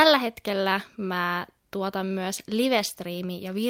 tällä hetkellä mä tuotan myös livestriimi- ja